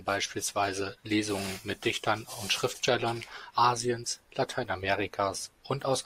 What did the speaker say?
beispielsweise Lesungen mit Dichtern und Schriftstellern Asiens, Lateinamerikas und aus